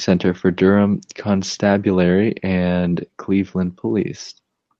Centre for Durham Constabulary and Cleveland Police.